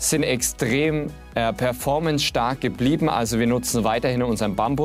sind extrem äh, performancestark geblieben. Also wir nutzen weiterhin unseren